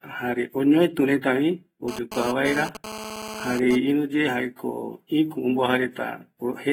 jare oñoetu retavi, oñoetu reta vi oyokua vaera, jare iruye jaeko iku omboaja reta